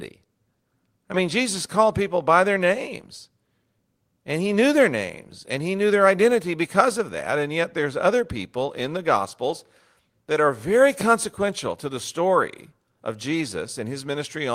I mean, Jesus called people by their names, and he knew their names, and he knew their identity because of that, and yet there's other people in the Gospels that are very consequential to the story of Jesus and his ministry